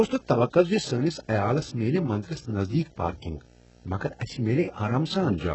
اوس نہٕ توقع ز سٲنس عیالس میلہ مندرس نزدیٖک پارکنگ، مگر اسہ میلیٛیہ آرام سان جاے۔